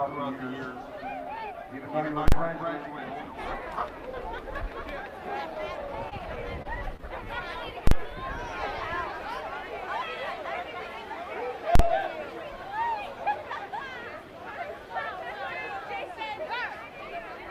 throughout the years. Even though my were